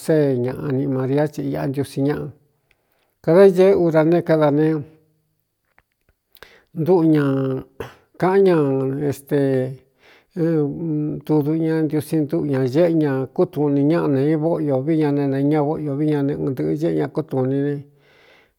josee ñaꞌa niꞌ maria chi iꞌa ntiusi ñaꞌa kada ñee urā ne kada ne ntuꞌu ñā kāꞌán ña este ntu duꞌu ña ntiusi ntuꞌu ñā ñéꞌe ña kútuni ñáꞌa nē i vóꞌ io vi ña ne ne ña vóꞌio vi ña ne ɨɨn ntɨ̄ꞌɨ ñéꞌe ña kútūni ne